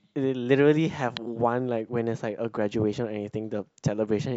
literally have one like when it's like a graduation or anything the celebration